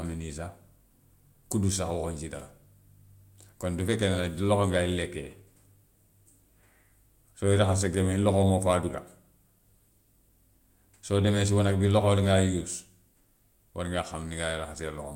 xam ne nii sax kudd sax waxuñ si dara, kon du fekkee ne nag loxo ngay lekkee, sooy raxas sa gémméñ loxo moo fa dugga, soo demee si wanag bi loxo ngay use, war ngaa xam ni ngay raxasee loxo